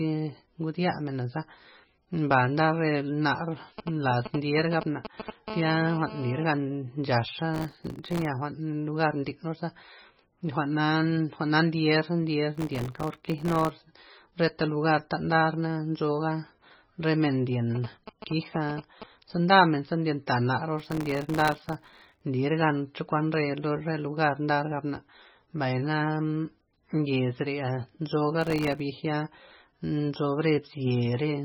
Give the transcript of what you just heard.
ngud ya menaza, ba nda rer nar laz ndier gab mena tya jwa'n nlir gan nchaxa xe nya jwa'n lugar ndinorza jwa'na- jwa'na ndyer ze ndyenr ndyen ka or reta lugar ta ndar nzoga re men ndyena kig'jaza za nda men ze ndyen tamen naror ze ndyer ndar za nlir gan chokuan re lo re lugar ndar gabna, mbay na yez re'a nzoga re yal bij ya' nzo re bzye' no re